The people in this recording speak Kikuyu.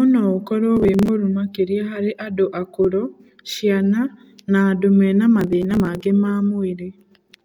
no ũkorwo wĩ mũru makĩria harĩ andũ akũrũ, ciana na andũ mena mathĩna mangĩ ma mwĩrĩ.